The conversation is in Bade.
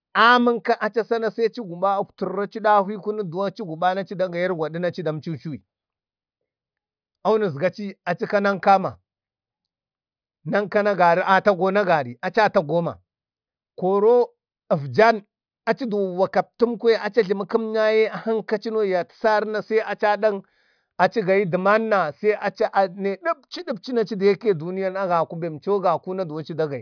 əmənka acasa na sai aci guɓa uktəriri aci dahwi kunuk duwa na aci vəm irgwadna aci dam ciciyi. Awun nəsgaci, aci nanka ma. Ankal na gari, atagən agari, acaa atagoma koro efjan, aci duwo wakaptəm kwaya achi ajlaməkəm yaye, acino ya təsarina sai aca aɗan, sai aci gayi deman sai aci ane ii ɗapci ɗapcina aci deke duniya na gaku bemco gaku na aci da gayi,